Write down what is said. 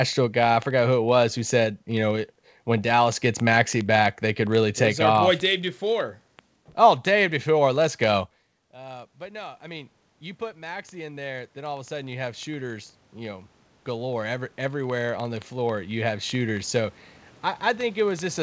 Nashville guy, I forgot who it was, who said, you know, it, when Dallas gets Maxi back, they could really take off. boy Dave Dufour. Oh, Dave Dufour, let's go. Uh, but no, I mean, you put Maxi in there, then all of a sudden you have shooters, you know, galore. Every, everywhere on the floor, you have shooters. So I, I think it was just a